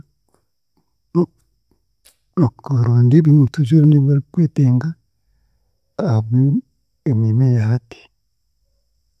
n'okuronda ebintu byona ebi barikwitenga ahabw'emirimo eya hati.